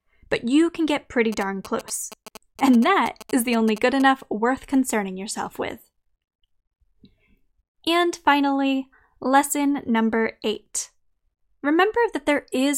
but you can get pretty darn close. And that is the only good enough worth concerning yourself with. And finally, lesson number eight. Remember that there is